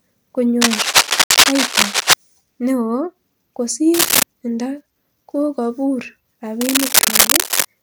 konyor baita neoo kosir ndakokabur rabinik kuak